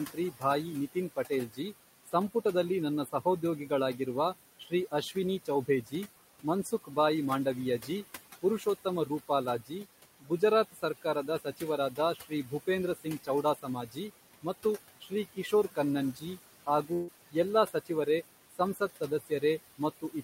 ಭಾಯಿ ನಿತಿನ್ ಪಟೇಲ್ ಜೀ, ಸಂಪುಟದಲ್ಲಿ ನನ್ನ ಸಹೋದ್ಯೋಗಿಗಳಾಗಿರುವ ಶ್ರೀ ಅಶ್ವಿನೀ ಚೌಭೇ ಜೀ, ಮನ್ಸುಖ್ ಭಾಯಿ ಮಾಂಡವೀಯ ಜೀ, ಪುರಷೋತ್ತಮ ರೂಪಾಲಾ ಜೀ, ಗುಜರಾತ್ ಸರಕಾರದ ಸಚಿವರಾದ ಶ್ರೀ ಭುಪೇಂದ್ರ ಸಿಂಗ್ ಚೌಡಾಸಮ ಜೀ ಮತ್ತು ಶ್ರೀ ಕಿಶೋರ್ ಕನ್ನನ್ ಜೀ, ಹಾಗು ಎಲ್ಲಾ ಸಚಿವರೇ, ಸಂಸತ್ ಸದಸ್ಯರೇ ಮತ್ತು